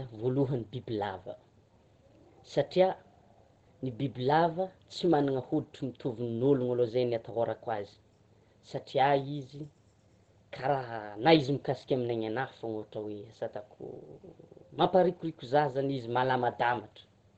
voalohany ny bibilava satria, ny bibilava tsy manana hoditra mitovy ny an'olona aloha zay ny atahorako azy, satria izy karaha na izy mikasika amin'ny ainanahy foana ohatra hoe: asa ataoko; mampaharikoriko za zany izy malamadamatra,